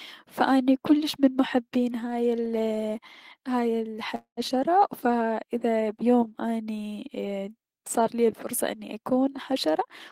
فاني كلش من محبين هذي الحشرة، فا- اني بيوم اذا صار ليا الفرصة اني اكون حضرة،